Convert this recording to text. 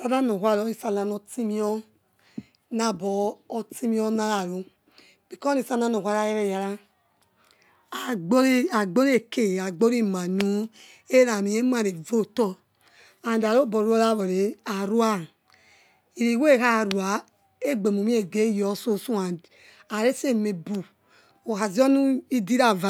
Sallanukua lohisallahnutime or naba time or nalalu because ani salla norkua la agbole eke khe malu elami vutor and eroboruolaware arua holikho hekha rua ogbemume egewososo halesaema bu hakhazi eldvare